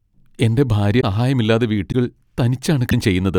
എന്റെ ഭാര്യ സഹായമില്ലാതെ വീട്ടുജോലികൾ തനിച്ചാണ് ചെയ്യുന്നത്.